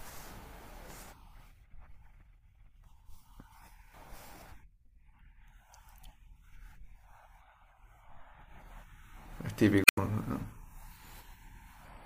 è tipico.